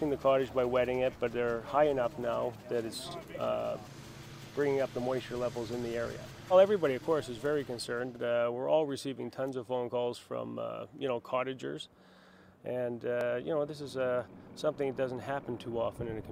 the cottage by wetting it, but they're high enough now that it's uh, bringing up the moisture levels in the area. Well, everybody, of course, is very concerned. Uh, we're all receiving tons of phone calls from, uh, you know, cottagers. And, uh, you know, this is uh, something that doesn't happen too often in a